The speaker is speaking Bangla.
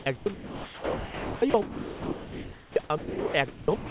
একজন বাসিন্দা এতটাই অভদ্র প্রকৃতির যে আমি ওনাকে একদম